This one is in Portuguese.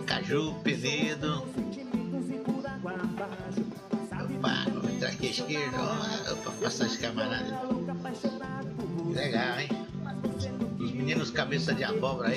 Aracaju, Penedo. Opa, vamos entrar aqui à esquerda. Opa, passar de camarada. Legal, hein? Os meninos cabeça de abóbora